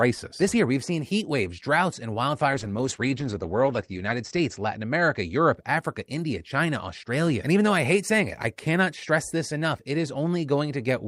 crisis. This year, we've seen heat waves, droughts, and wildfires in most regions of the world, like the United States, Latin America, Europe, Africa, India, China, Australia. And even though I hate saying it, I cannot stress this enough. It is only going to get